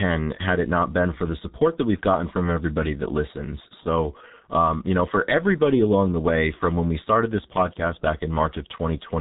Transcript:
10 had it not been for the support that we've gotten from everybody that listens. So um, you know, for everybody along the way, from when we started this podcast back in March of 2021